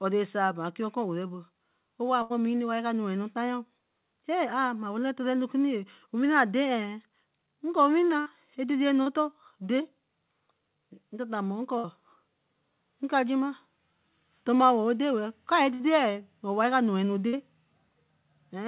esai bara oki okun arabo owa momi ra ka wen nu tayon ayh ma wala tere nukuni ey, owina ade eh nko owina, adedenu otor dey ntatamoru ko nkajima tomawo odeweeh, ko ayen ra dedeye owa dey. Owa ra ka nwenu dey, eh